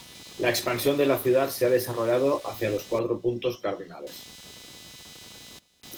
La expansión de la ciudad se ha desarrollado hacia los cuatro puntos cardinales.